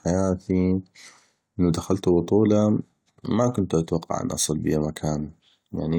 بحياتي انو دخلتو بطوله ما كنتو اتوقع انو اصل بيها مكان يعني